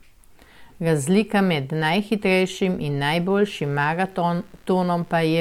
Razlika med najhitrejšim in najboljšim maratonom pa je